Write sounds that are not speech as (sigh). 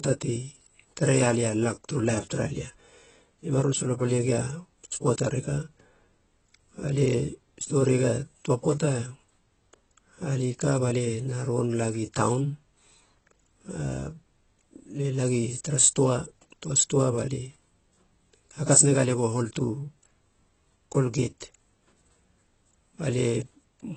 Poata ti tare ialia a lag turu laip tara lia. Aliama ron solopale gia poata reka alie storiga toa poata alie ka, balie na ron lagi taun. (hesitation) balie lag tara toa stoa balie hakats nega lie go hol tu kolget, balie